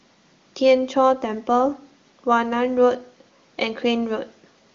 Tien Chor Temple Warna Road and Crane Road